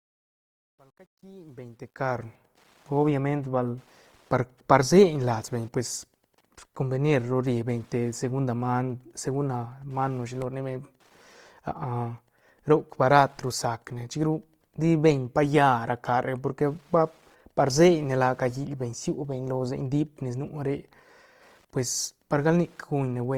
bal caquin beñ te car obvimante bal par- par seiñ las beñ pues combenir ri beñ te segunda man segunda mano shi lo rni beñ roc barat ru sac ne chuc ru ti beñ pa lla ra carre porque va par seiñ ne la callil beñ rsiu beñ lo seiñ diip ni nu re pues par gal nic guñne buen